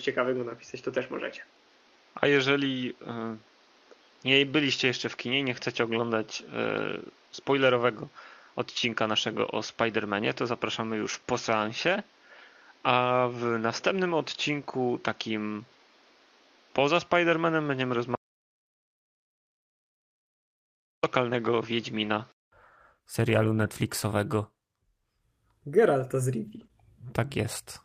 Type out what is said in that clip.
ciekawego napisać, to też możecie. A jeżeli... Y nie byliście jeszcze w kinie, nie chcecie oglądać e, spoilerowego odcinka naszego o Spider-Manie, to zapraszamy już po seansie. A w następnym odcinku, takim poza Spider-Manem, będziemy rozmawiać lokalnego Wiedźmina serialu Netflixowego. Geralta z Rivi. Tak jest.